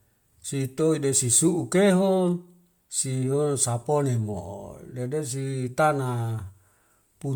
sitohide si su'u keho siono saponemo'o ledesi tana